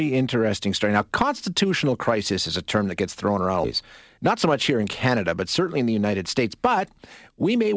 interesting story. Now, constitutional crisis is a term that gets thrown around a days. Not so much here in Canada, but certainly in the United States. But we may